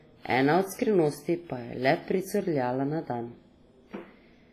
Ena od skrivnosti pa je le pricurljala na dan.